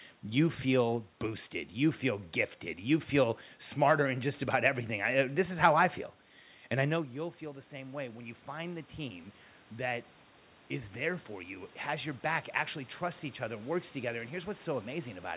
You feel boosted, you feel gifted, you you feel smarter in just about everything. I, uh, this is how I feel. And I know you'll feel the same way when you find the team that is there for you, has your back, actually trusts each other, works together. And here's what's so amazing about